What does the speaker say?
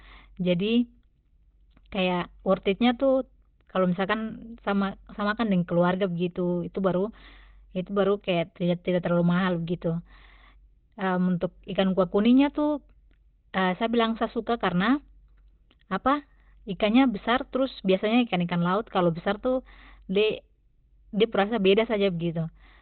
jadi kaya worth it nya tu kalo misalkan sa ma sa makan deng keluarga begitu itu baru itu baru kaya tida-tidak terlalu mahal begitu, untuk ikan kuah kuningnya tu sa bilang sa suka karna ikannya besar trus biasanya ikan ikan laut kalo besar tu de, dep rasa beda saja begitu